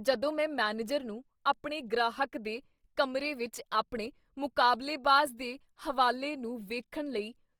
ਜਦੋਂ ਮੈਂ ਮੈਨੇਜਰ ਨੂੰ ਆਪਣੇ ਗ੍ਰਾਹਕ ਦੇ ਕਮਰੇ ਵਿੱਚ ਆਪਣੇ ਮੁਕਾਬਲੇਬਾਜ਼ ਦੇ ਹਵਾਲੇ ਨੂੰ ਵੇਖਣ ਲਈ